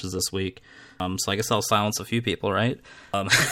this week. Um, so I guess I'll silence a few people, right? Um,